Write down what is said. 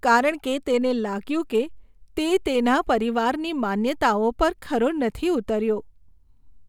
કારણ કે તેને લાગ્યું કે તે તેના પરિવારની માન્યતાઓ પર ખરો નથી ઉતર્યો.